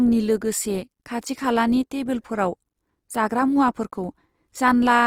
आंनिजों लोगोसे खाथि खालानि टेबोलफोराव जाग्रा मुवाफोरखौ जानला